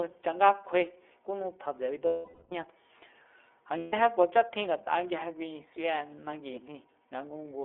changá kjuae ku nu tjatse bitjas'enníña ja nguije kuacha tjin ngat'a nguije kui s'ui'e nanguijni nga ngungu